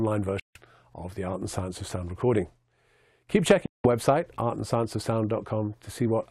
online version of the Art and Science of Sound recording. Keep checking website, artandscienceofsound.com, to see what